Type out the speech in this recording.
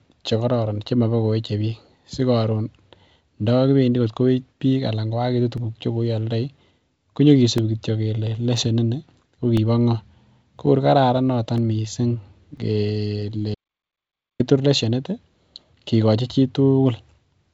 kokararan